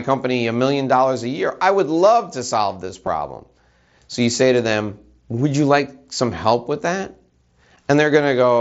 company a million dollars a year. I would love to solve this problem. So you say to them, would you like some help with that? And they're going to